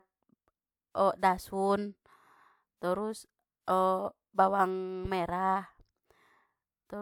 o dasun, torus o bawang merah,